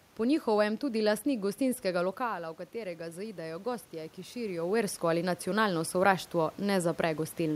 Po njihovem tudi lastnik gostinskega lokala, v katerega zaidejo gostje, ki širijo versko ali nacionalno sovraštvo, ne zapre gostilne.